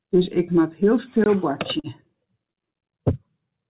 dus ik moat hiel stil boartsje.